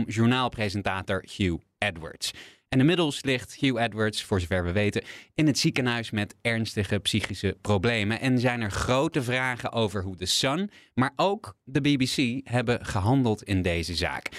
journaalpresentator Hugh Edwards. En inmiddels ligt Hugh Edwards, voor zover we weten, in het ziekenhuis met ernstige psychische problemen. En zijn er grote vragen over hoe The Sun, maar ook de BBC hebben gehandeld in deze zaak.